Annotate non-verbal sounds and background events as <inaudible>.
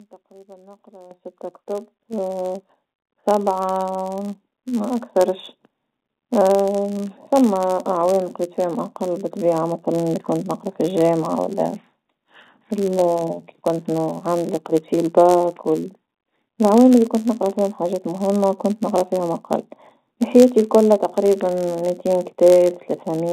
تقريبا نقرا في ستة كتوب، <hesitation> سبعة ما اكثرش، <hesitation> ثما أعوام قريت فيهم اقل بطبيعة مثلا كي كنت نقرا في الجامعة ولا في <hesitation> كي كنت العام اللي قريت فيه الباك ولعوا اللي كنت نقرا حاجات مهمة كنت نقرا فيهم أقل، في حياتي كلها تقريبا مئتين كتاب ثلاث